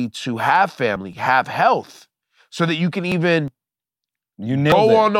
to have family, have health so that you can even you go it. on